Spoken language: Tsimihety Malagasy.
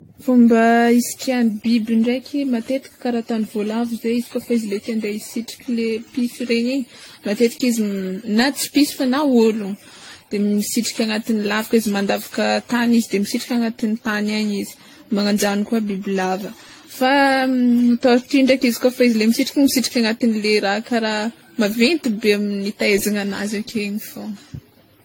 Fomba hisitrihan'ny biby ndraiky, matetika kara ataon'ny voalavo zay izy kôfa le izy te hande hisitrika le piso regny igny matetiky izy na tsy piso fa na ôlogno de misitrika agnatin'ny lavaka izy mandavaka tany izy de misitrika agnatin'ny tany any izy, magnan'izany koa bibilava, fa tortue ndraiky izy kôfa izy le misitrika igny misitrika agnatinle raha kara maventy be amin'ny tahezagnanazy ake igny fogna.